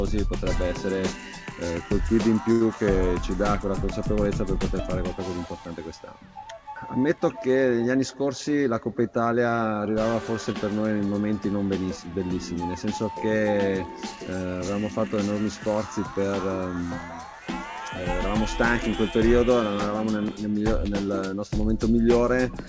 potrebbe essere eh, quel quid in più che ci dà quella consapevolezza per poter fare qualcosa di importante quest'anno. Ammetto che negli anni scorsi la Coppa Italia arrivava forse per noi in momenti non bellissimi, nel senso che eh, avevamo fatto enormi sforzi per... Um, eh, eravamo stanchi in quel periodo, non eravamo nel, nel, migliore, nel nostro momento migliore,